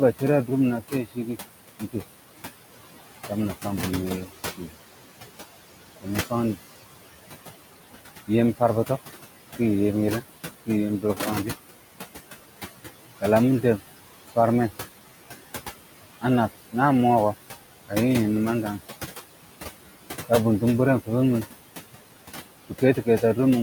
bə shərɪ ə dʊrmɪn ə fɪyə shɪ kɪ ɪng bɛɛn kə mɪ nəbb fəng bwɪm yɛ shɪ kʊ, kɔɔm mɪ fəng nɪɪ, yɪɪm fərbʊtɔ, kɪyɪ nɪbɪ yɪlɪn, kɪyɪ yɪɪn bʊlkʊkəng shɪ, kələn bɪ dɛb fərmɛ, ə nəbb nən mɔɔ kɔ kəyɪ yɪɪm yɪləngshə yɛ, kə bʊttʊn bwɛrɛn fɪbɪn mɪn bɪ kɛtɪ kɛtɔ ə dʊrmɪn